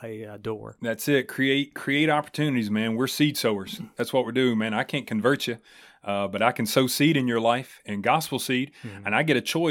a, a, door. That's it. Create create opportunities, man. We're seed sowers. That's what we're doing, man. I can't convert you. Uh, but I can sow seed in your life and gospel seed, mm-hmm. and I get a choice